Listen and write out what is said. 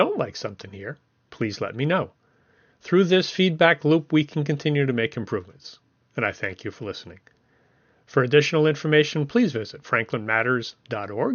don't like something here, please let me know. Through this feedback loop, we can continue to make improvements. And I thank you for listening. For additional information, please visit franklinmatters.org.